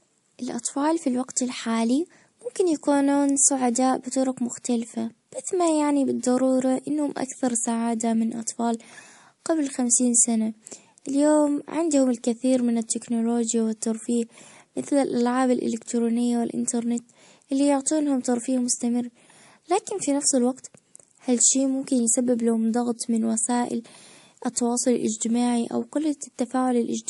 الاطفال في الوقت الحالي ممكن يكونون سعداء بطرق مختلفة بس ما يعني بالضرورة انهم اكثر سعادة من اطفال قبل خمسين سنة. اليوم عندهم الكثير من التكنولوجيا والترفيه مثل الالعاب الالكترونية والانترنت. اللي يعطونهم ترفيه مستمر لكن في نفس الوقت هالشي ممكن يسبب لهم ضغط من وسائل التواصل الاجتماعي او كل التفاعل الاجتماعي